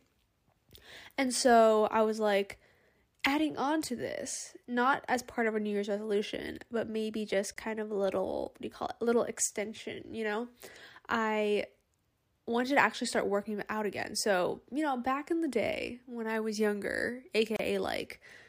and so i was like adding on to this not as part of a new year's resolution but maybe just kind of a little what do you call it a little extension you know i wanted to actually start working out again. So, you know, back in the day when I was younger, aka like